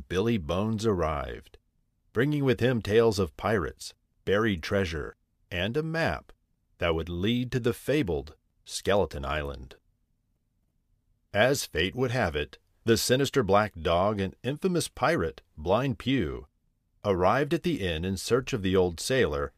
Billy Bones arrived, bringing with him tales of pirates, buried treasure, and a map that would lead to the fabled Skeleton Island. As fate would have it, the sinister black dog and infamous pirate, Blind Pew, arrived at the inn in search of the old sailor